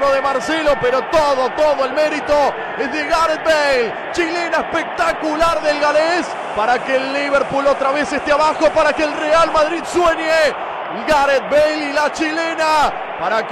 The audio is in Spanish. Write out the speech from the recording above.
de Marcelo, pero todo, todo el mérito es de Gareth Bale. Chilena espectacular del galés para que el Liverpool otra vez esté abajo, para que el Real Madrid sueñe. Gareth Bale y la chilena para